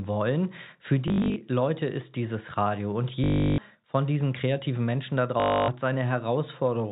wollen, für die Leute ist dieses Radio. Und jeder von diesen kreativen Menschen da draußen hat seine Herausforderungen